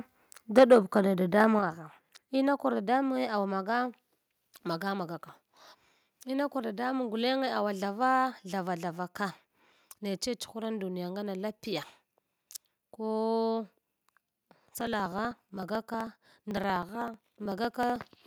ga ɗob ka da dadomange gha ina kor dadamange awa maga, magamaga ka ina kor dadamang gulage awa thaus thavathayaka neche chuhuran duniya ngana lapiya ko tsaɗa gha magaka, ndragha magaka